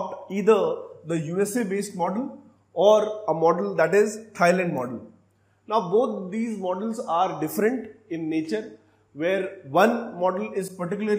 adopt either the USA based model or a model that is Thailand model. Now both these models are different in nature where one model is particularly